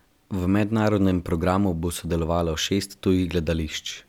V mednarodnem programu bo sodelovalo šest tujih gledališč.